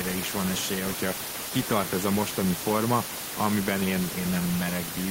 is van esélye, hogyha kitart ez a mostani forma, amiben én, én nem merek